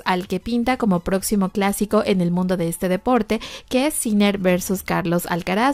al que pinta como próximo clásico en el mundo de este deporte, que es Sinner versus Carlos Alcaraz,